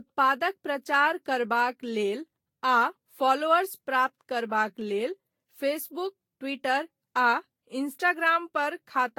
उत्पादक प्रचार करबाक लेल आ फॉलोअर्स प्राप्त करबाक लेल फेसबुक, ट्विटर, आ इंस्टाग्राम पर खाता